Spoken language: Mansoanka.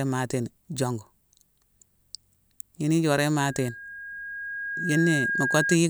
mati yune jongu. Yuni ijorone imati yune, yuné-mu kottu yicki